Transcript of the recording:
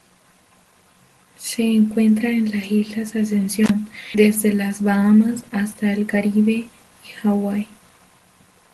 Se encuentra en la Isla Ascensión, desde las Bahamas hasta el Caribe y Hawái.